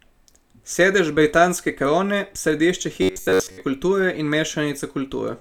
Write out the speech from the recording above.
Sedež britanske krone, središče hipsterske kulture in mešanica kultur.